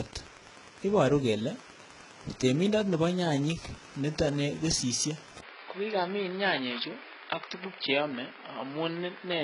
iboru kelee temindoni no nyanyik niton kesisie kokikamin nyanyichu ak tukuk cheome amuun inee